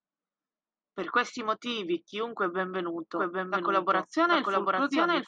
Per questi motivi chiunque è il benvenuto: la collaborazione è il fulcro di ogni